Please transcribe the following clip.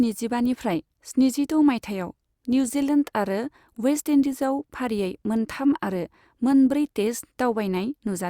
स्निजिबानिफ्राय स्निजिद' माइथायाव निउजिलेन्द आरो वेस्त इन्दिजआव फारियै मोनथाम आरो मोनब्रै टेस्ट दावबायनाय नुजादों।